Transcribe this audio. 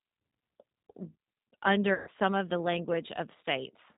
under some of the language of states